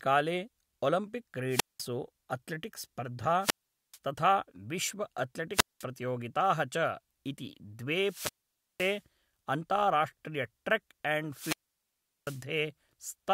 काले, ओलम्पिक्क्रीडासु अथ्लेटिक्स्स्पर्धा, तथा विश्व अथ्लेटिक्स् प्रतियोगिताः च इति एते द्वे अन्तारार्ष्ट्रियट्रेक् एण्ड् स्पर्धे स्तः।